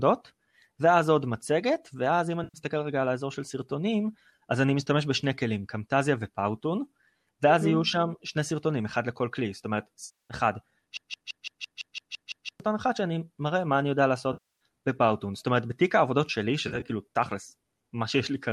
לומדות, ואז עוד מצגת, ואז אם אני מסתכל רגע על האזור של סרטונים, אז אני משתמש בשני כלים, קמטזיה ופאוטון, ואז יהיו שם שני סרטונים, אחד לכל כלי, זאת אומרת סרטון אחד וסרטון אחד שאני מראה מה אני יודע לעשות בפאוטון. זאת אומרת, בתיק העבודות שלי, שזה כאילו תכלס מה שיש לי